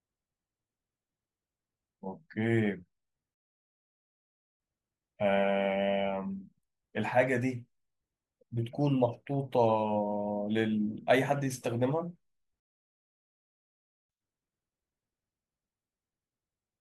أوكي آم، الحاجة دي بتكون محطوطة لل أي حد يستخدمها